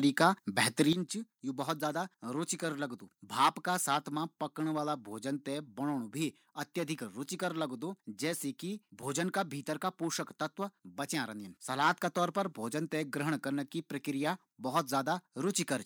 तरीका बेहतरीन होन्दु, भाप का सस्था मा भोजन ते पकोण कु तरीका भी बढ़िया होन्दु।